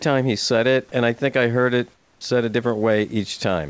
time he said it, and I think I heard it said a different way each time.